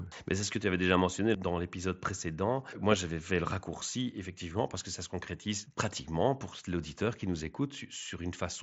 Mais c'est ce que tu avais déjà mentionné dans l'épisode précédent. Moi, j'avais fait le raccourci, effectivement, parce que ça se concrétise pratiquement pour l'auditeur qui nous écoute sur une façon,